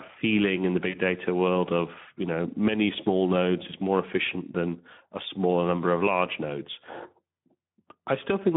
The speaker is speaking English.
feeling in the big data world of you know many small nodes is more efficient than a smaller number of large nodes. I still think